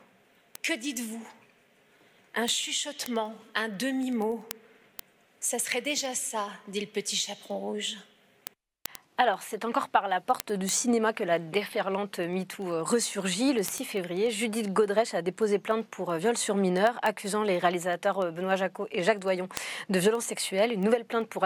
Que dites-vous Un chuchotement, un demi-mot. Ça serait déjà ça, dit le petit chaperon rouge. Alors, c'est encore par la porte du cinéma que la déferlante MeToo euh, ressurgit. Le 6 février, Judith Godrèche a déposé plainte pour euh, viol sur mineur, accusant les réalisateurs euh, Benoît Jacot et Jacques Doyon de violences sexuelles. Une nouvelle plainte pour